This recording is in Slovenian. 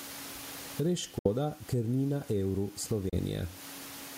Res škoda, ker ni na Euru Slovenije.